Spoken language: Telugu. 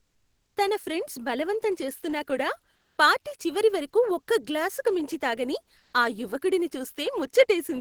తన ఫ్రెండ్స్ బలవంతం చేస్తున్నా కూడా పార్టీ చివరి వరకు ఒక్క గ్లాసుకి మించి తాగని ఆ యువకుడిని చూస్తే ముచ్చటేసింది.